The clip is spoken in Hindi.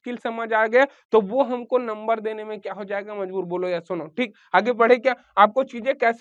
स्किल समझ आ गया तो वो हमको नंबर देने में क्या हो जाएगा मजबूर बोलो या सुनो ठीक आगे बढ़े क्या आपको चीजें कैसे